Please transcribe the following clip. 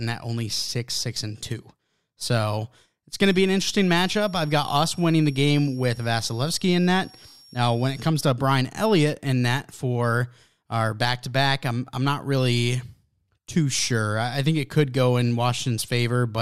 at only 6 6 and 2. So, it's going to be an interesting matchup. I've got us winning the game with Vasilevskiy in net. Now, when it comes to Brian Elliott in net for our back to back, I'm I'm not really too sure. I, I think it could go in Washington's favor, but